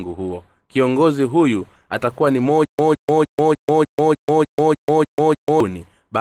huo kiongozi huyu atakuwa ni moja ulimwenguni